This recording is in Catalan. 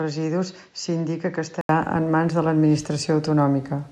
residus s'hi indica que estarà en mans de l'administració autonòmica.